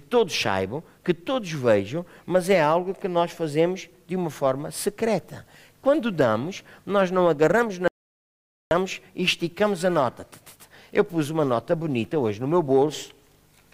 todos saibam, que todos vejam, mas é algo que nós fazemos de uma forma secreta. Quando damos, nós não agarramos na damos e esticamos a nota. Eu pus uma nota bonita hoje no meu bolso